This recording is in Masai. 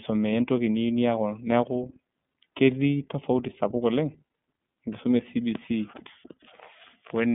aisumiaa entoki niyieu niaku neeku ketii tofauti sapuk oleng' enkisuma e CBC o ene